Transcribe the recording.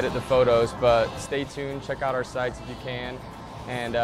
edit the photos, but stay tuned. Check out our sites if you can. And